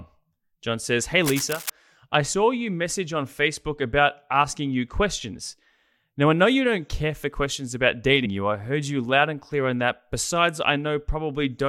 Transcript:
John says, "Hey Lisa." I saw you message on Facebook about asking you questions. Now, I know you don't care for questions about dating you. I heard you loud and clear on that. Besides, I know probably don't